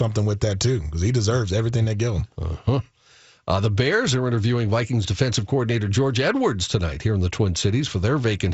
something with that too, because he deserves everything they give him. Uh-huh. Uh, the Bears are interviewing Vikings defensive coordinator George Edwards tonight here in the Twin Cities for their vacant